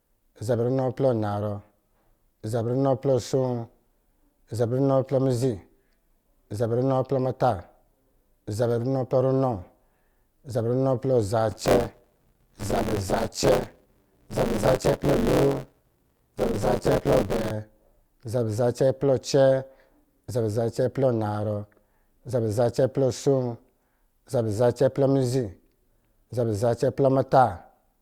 Zabɛ runɔ plɔ narɔ, zabɛ runɔ plɔ asoo, zabɛ runɔ plɔ mizi, zabɛ runɔ plɔ muta, zabɛ runɔ plɔ runɔ, zabɛ runɔ plɔ zacɛ, zabɛ zacɛ, zabɛ zacɛ plɔ lon, zabɛ zacɛ plɔ abɛɛ, zabɛ zacɛ plɔ acɛɛ, zabɛ zacɛ plɔ anarɔ, zabɛ zacɛ plɔ asoo, zabɛ zacɛ plɔ mizi, zabɛ zacɛ plɔ muta,